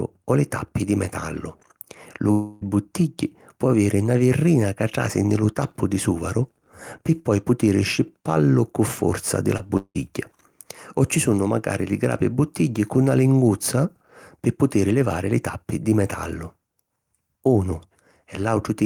o li tappi di metallu. Lu buttigghi po aviri na virrina ca trasi nni lu tappu di sùvaru pi poi putiri scippallu cu forza di la buttigghia o ci sunnu macari li grapi buttigghi cu na linguuzza pi putiri livari li tappi di metallu. Unu e l’àutru